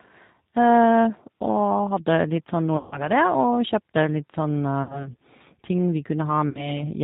Og hadde litt sånn noe der og kjøpte litt sånne ting vi kunne ha